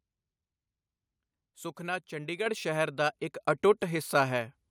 ਸੁਖਨਾ ਚੰਡੀਗੜ੍ਹ ਸ਼ਹਿਰ ਦਾ ਇੱਕ ਅਟੁੱਟ ਹਿੱਸਾ ਹੈ।